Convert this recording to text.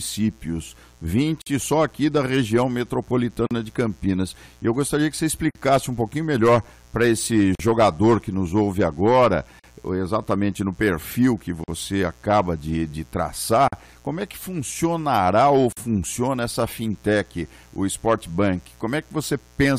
municípios, 20 só aqui da região metropolitana de Campinas. E eu gostaria que você explicasse um pouquinho melhor para esse jogador que nos ouve agora, exatamente no perfil que você acaba de, de traçar, como é que funcionará ou funciona essa fintech, o SportBank? Como é que você pensa